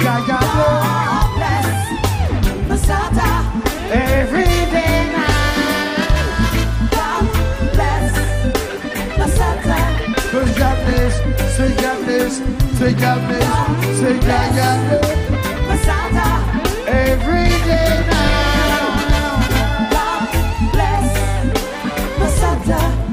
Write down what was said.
our God bless Masada every day now. God bless Masada. Take our grace, take our grace, take our grace, take our God every day now.